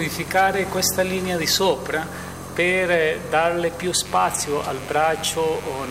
modificare questa linea di sopra per darle più spazio al braccio o